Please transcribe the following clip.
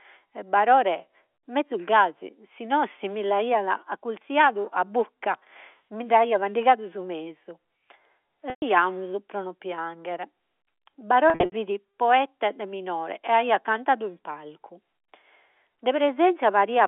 e Barore, mezus gasi, si no lu aia accurziadu a bucca mind’aia mandigadu su mesu. pro no pianghere. Barore fit poeta dai minore e aiat cantadu in palcu. De presenzia pariat